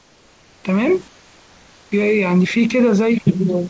تمام يعني في كده زي